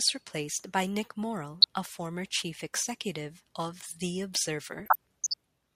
was replaced by Nick Morrell, a former chief executive of The Observer.